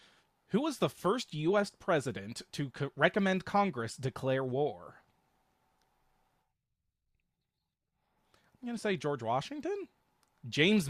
Who was the first U.S. president to co- recommend Congress declare war? I'm going to say George Washington? James